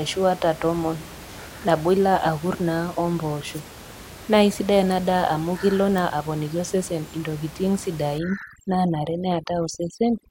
arashu ata tumon na kesidiaienadaa amu kelo na aponaa osesen ntokitin sidain nanare petum osesen